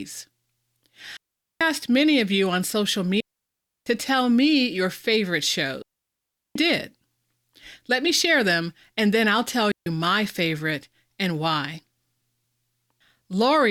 asked many of you on social media to tell me your favorite shows, did. Let me share them, and then I'll tell my favorite and why. Laurie